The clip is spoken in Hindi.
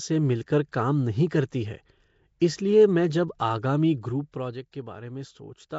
से मिल कर काम नहीं करती है इसलिये मैं जब आगामी ग्रुप प्रोजेक्ट के बारे में सोचता